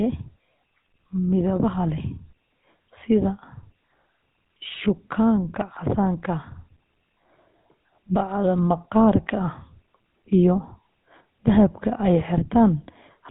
ee midabbada leh, sida shukaanta casaanka ah, bacda maqaar ah, iyo dahabka ay xirtaan